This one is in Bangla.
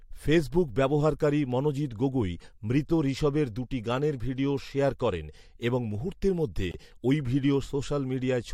ফেসবুক ব্যবহারকারী মনজিত গগৌই মৃত ঋষভের দুটি গানের ভিডিও শেয়ার করেন এবং মুহূর্তের মধ্যে ওই ভিডিও সোশ্যাল মিডিয়ায়